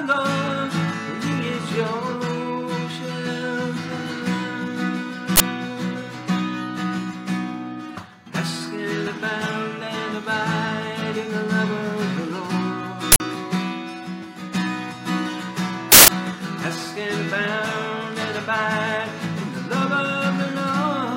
Lord, He is your shelter. Asking about and abide in the love of the Lord. Asking about and abide in the love of the